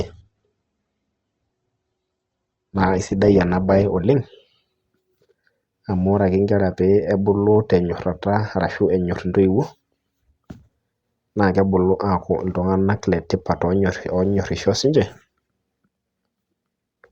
naa isidan ena bae oleng' amu ore ake pee ebulu nkera tenyorata ashu enyor ntoiwuo naa kebulu aaku iltung'anak letipat oonyorisho siininche